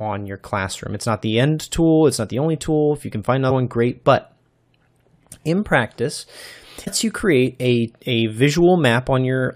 on your classroom. It's not the end tool, it's not the only tool. If you can find another one, great, but in practice, lets you create a, a visual map on your